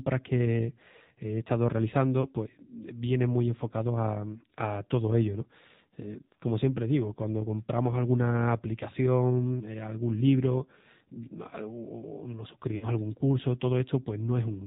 compras que he estado realizando, pues vienen muy enfocados a, todo ello, ¿no? Eh, como siempre digo, cuando compramos alguna aplicación, eh, algún libro, nos suscribimos a algún curso, todo esto pues no es un